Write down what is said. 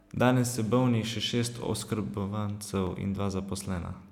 Danes je bolnih še šest oskrbovancev in dva zaposlena.